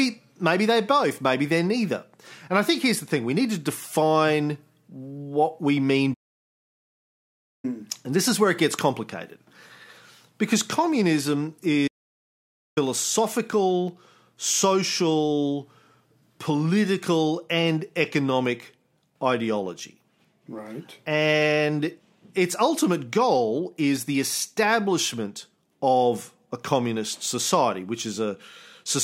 maybe they're both. Maybe they're neither. And I think here's the thing: we need to define what we mean Mm. And this is where it gets complicated. Because communism is philosophical, social, political, and economic ideology. Right. And its ultimate goal is the establishment of a communist society, which is a